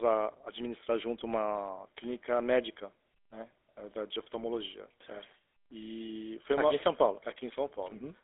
administrar, administrar junto uma clínica médica, né? É, de oftalmologia. Certo. E foi uma, aqui em São Paulo. Aqui em São Paulo. Uhum.